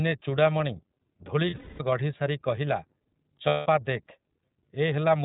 ଦିନେ ଚୂଡ଼ାମଣି, ଧୂଳିଘର ଗଢ଼ିସାରି କହିଲା, ଚମ୍ପା ଦେଖ୍, ଏ ହେଲା